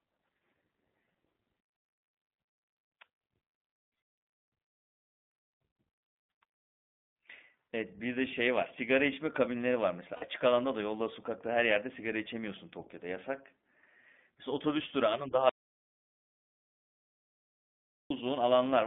Evet bir de şey var. Sigara içme kabinleri var mesela. Açık alanda da yolda, sokakta her yerde sigara içemiyorsun Tokyo'da. Yasak. Mesela otobüs durağının daha uzun alanlar